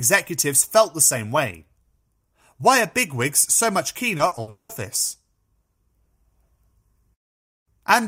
executives felt the same way. Why are bigwigs so much keener on the office? And